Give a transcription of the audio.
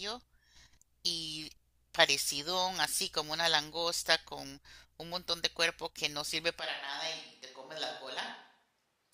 y parecidón, así como una langosta con un montón de cuerpo que no sirve para nada y y te comes la cola.